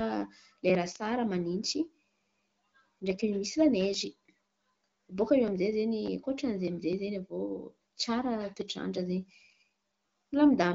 lera asara manintsy ndreky misy lanezy bòka iô aminjay zen̈y ankoatrany zen̈y aminjay aviô tsara toetrandra amizay zen̈y, milamindamin̈y.